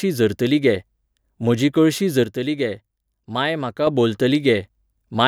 झरतली गे, म्हाजी कळशी झरतली गे, मांय म्हाका बोलतली गे, मांय